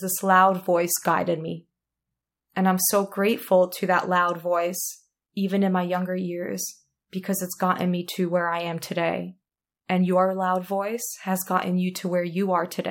this loud voice guided me. And I'm so grateful to that loud voice, even in my younger years, because it's gotten me to where I am today. And your loud voice has gotten you to where you are today.